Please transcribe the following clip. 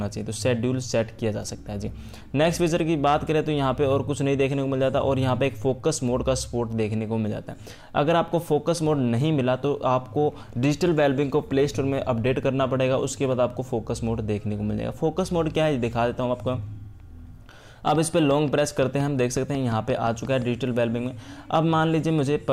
चाहिए तो schedule set किया जा सकता है जी नेक्स्ट फीचर की बात करें तो यहाँ पे और कुछ नहीं देखने को मिल जाता और यहाँ पे एक फोकस मोड का सपोर्ट देखने को मिल जाता है अगर आपको फोकस मोड नहीं मिला तो आपको डिजिटल वेल्बिंग को प्ले स्टोर में अपडेट करना पड़ेगा उसके बाद आपको फोकस मोड देखने को मिल जाएगा फोकस मोड क्या है दिखा देता हूँ आपको अब इस पर लॉन्ग प्रेस करते हैं हम देख सकते हैं यहाँ पे आ चुका है डिजिटल वेलबिंग में अब मान लीजिए मुझे